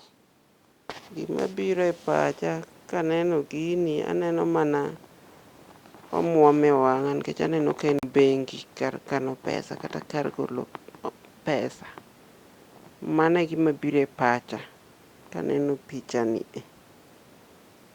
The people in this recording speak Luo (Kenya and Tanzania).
Gima biro e pacha kaneno gini to aneno mana omuom ewang'a, nikech aneno ka en bengi, kar kano pesa kata kar golo pesa. Mano e gima biro e paxcha kaneno pichani e.